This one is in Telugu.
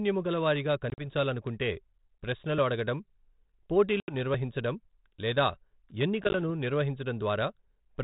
సౌజన్యముగలవారిగా కనిపించాలనుకుంటే ప్రశ్నలు అడగడం, పోటీలు నిర్వహించడం లేదా ఎన్నికలను నిర్వహించడం ద్వారా